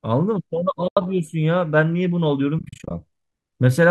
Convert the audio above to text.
Anladın mı? Sonra aa diyorsun ya ben niye bunu alıyorum ki şu an? Mesela